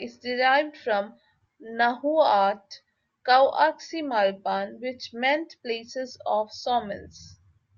is derived from the Nahuatl "Cuauhximalpan" which meant place of sawmills.